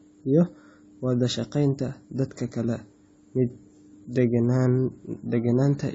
iyo wada shaqeynta dadka ka kala yimid deegaanada